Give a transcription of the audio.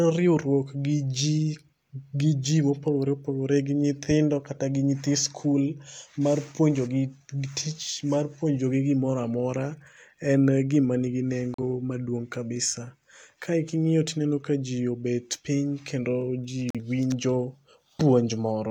riwruok gi ji, gi ji mopogore opogore gi nyithindo kata gi nyithi sikul mar puonjogi tich mar puonjogi gimoro amora en gima nigi nengo maduong' kabisa. Kae ka ing'iyo to iyudo kaji obet piny kendo jki wwinjo puonj moro